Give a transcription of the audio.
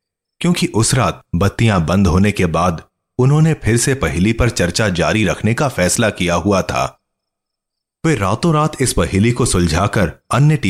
क्योंकि उस रात बत्तियां बंद होने के बाद उन्होंने फिर से पहेली पर चर्चा जारी रखने का फैसला किया हुआ था वे रातों रात इस पहेली को सुलझाकर अन्य